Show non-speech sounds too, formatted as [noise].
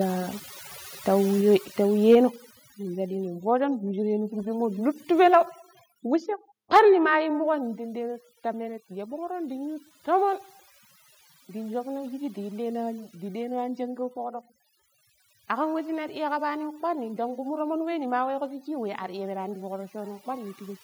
tawu [hesitation] yeeno ning shadi nin fushon nfushire no kurbenmo luttu peleu, wece kpar nima yimuko nindang ɗa tameret ya ɓongro da yu tomon dan shobno kishi da ɗe no an chagau fookɗok akkam wa shinnar iya kaɓa nim. kwar ninda kumu troomon wei nima weko shiki wa a arpirani ta fok rocconom [noise] kpar ni ta shaaki